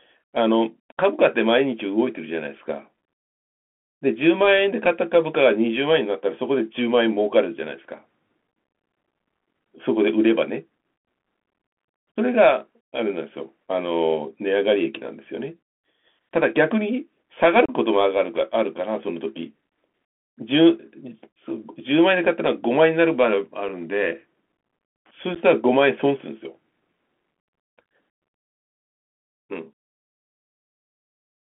あの、株価って毎日動いてるじゃないですか。で、10万円で買った株価が20万円になったら、そこで10万円儲かるじゃないですか。そこで売ればね。それが、あれなんですよ。あの、値上がり益なんですよね。ただ逆に、下がることも上がるか、あるから、その時。10、そう1万円で買ったら5万円になる場合があるんで、そしたら5万円損するんですよ。うん。